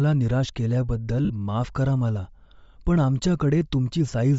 निराश केल्याबद्दल माफ करा मला पण आमच्याकडे तुमची साईझ